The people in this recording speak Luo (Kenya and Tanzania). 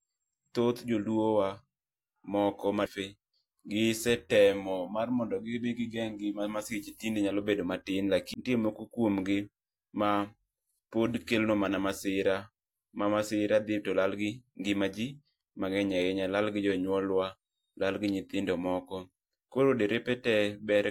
thoth joluowa moko ma derefe gisetemo mar mondo gidhi gigeng' gima nyalo bedo matin lakini nitie moko kuomgi mapod kelo mana masira. Ma masira dhi to lal gi ngima ji mang'eny ahinya. Lal gi jonyuolwa, lal gi nyithindo moko. Koro derepe te ber